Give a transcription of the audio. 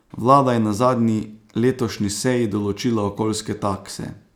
Vlada je na zadnji letošnji seji določila okoljske takse.